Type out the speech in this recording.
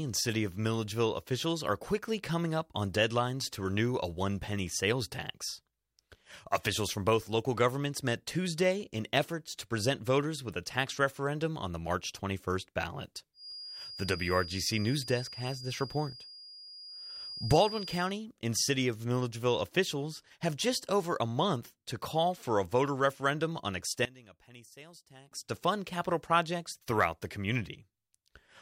and City of Milledgeville officials are quickly coming up on deadlines to renew a one penny sales tax. Officials from both local governments met Tuesday in efforts to present voters with a tax referendum on the March 21st ballot. The WRGC News Desk has this report. Baldwin County and City of Milledgeville officials have just over a month to call for a voter referendum on extending a penny sales tax to fund capital projects throughout the community.